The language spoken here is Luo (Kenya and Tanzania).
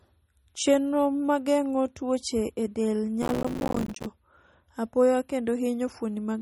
chenro mageng'o tuoche e del nyalo monjo apoya kendo hinyo fuoni mag